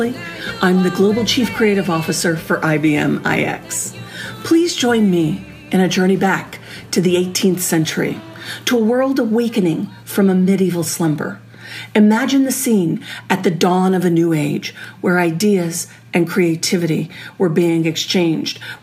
I'm the Global Chief Creative Officer for IBM iX. Please join me in a journey back to the 18th century, to a world awakening from a medieval slumber. Imagine the scene at the dawn of a new age where ideas and creativity were being exchanged